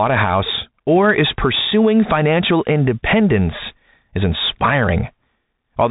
bought a house, or is pursuing financial independence is inspiring.